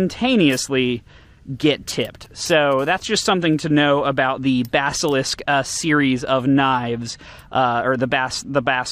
instantaneously get tipped. So that's just something to know about the Basilisk uh, series of knives, uh, or the Bass the Bass